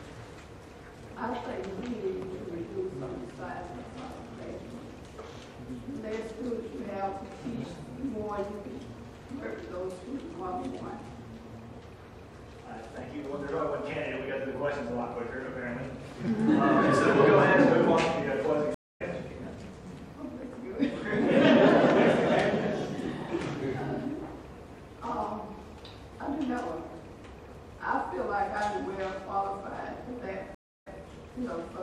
I think we need to reduce some sizes. Less students you have to teach, more you can work those students one-on-one. Thank you. Well, there's only one candidate. We got through the questions a lot quicker, apparently. um, so you know, for